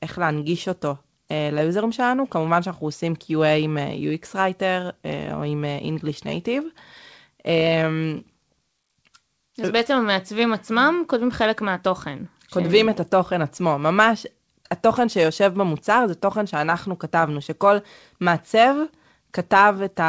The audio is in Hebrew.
איך להנגיש אותו אה, ליוזרים שלנו. כמובן שאנחנו עושים QA עם UX Writer או עם English Native. אז בעצם המעצבים עצמם כותבים חלק מהתוכן. כותבים ש... את התוכן עצמו, ממש התוכן שיושב במוצר זה תוכן שאנחנו כתבנו, שכל מעצב... כתב את,